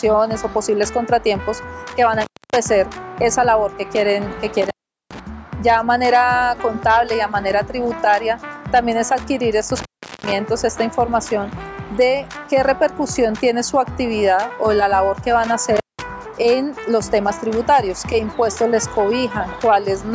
sanciones o posibles contratiempos que van a entorpecer esa labor que quieren, que quieren Ya a manera contable y a manera tributaria, también es adquirir estos conocimientos, esta información de qué repercusión tiene su actividad o la labor que van a hacer en los temas tributarios, qué impuestos les cobijan, cuáles